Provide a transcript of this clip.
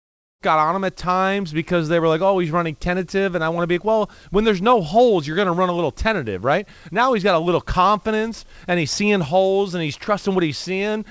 in New York got on him at times because they were like, oh, he's running tentative. And I want to be like, well, when there's no holes, you're going to run a little tentative, right? Now he's got a little confidence and he's seeing holes and he's trusting what he's seeing